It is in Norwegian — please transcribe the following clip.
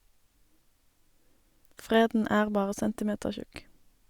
Freden er bare centimetertjukk.